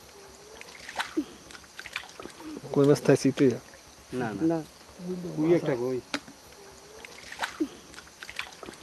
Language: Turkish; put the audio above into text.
Como está esse tio? Não, não. O que é que é o hoje?